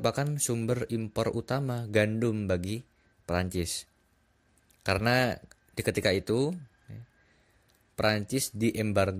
merupakan sumber impor utama gandum bagi Perancis. Karena di ketika itu Prancis diembargo